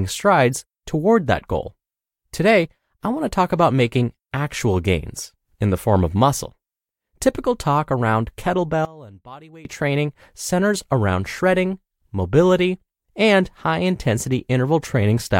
strides toward that goal. Today, I want to talk about making actual gains in the form of muscle. Typical talk around kettlebell and bodyweight training centers around shredding, mobility, and high intensity interval training style